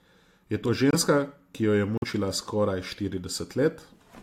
Je to ženska, ki jo je mučila skoraj štirideset let?